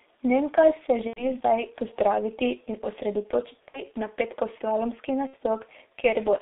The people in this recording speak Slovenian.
Nemka se želi zdaj pozdraviti in osredotočiti na petkov slalomski nastop, kjer bo